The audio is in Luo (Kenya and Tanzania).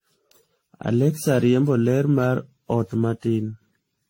aleksa riembo ler mar ot matin